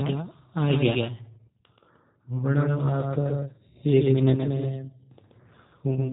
आई गया। जिका आपा एक माणक हु